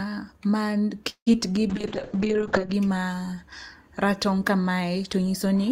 kitgi biro kagima ratong' kamae to nyiso ni